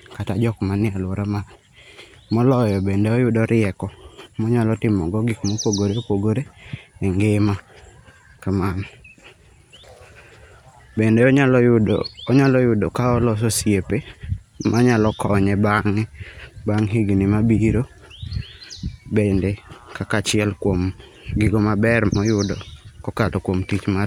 kata jok manie alwora mare. Moloyo bende oyudo rieko monyalo timogo gik mopogore opogore e ngima ,kamano. Bende onyalo ,onyalo yudo ka oloso osiepe manyalo konye bang'e, bang' higni mabiro bende kaka achiel kuom gigo maber moyudo kokalo kuom tich mar